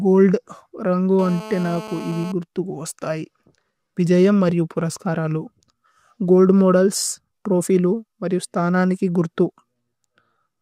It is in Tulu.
ഗോല്ദ് രന്ഗു അന്തേ നാകു ഇവി ഗുര്ഥുഗു വസ്തയി। വിജയമ് മര്യു പുരസ്കരലു ഗോല്ദ് മോദേല്സ്। പ്രോഫിലു മര്യു സ്തനനികി ഗുര്ഥു